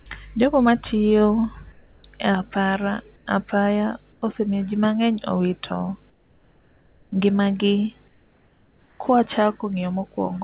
Jogo matiyo e apara apaya osemiyo ji mang'eny owito ngima gi kwa chako ng'iyo mokwongo,